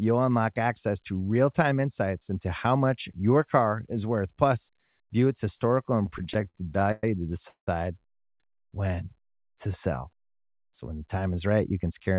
you'll unlock access to real time insights into how much your car is worth, plus, view its historical and projected value to decide when to sell. So when the time is right, you can secure